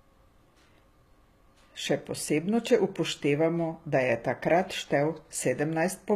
Še posebno če upoštevamo, da je takrat štel sedemnajst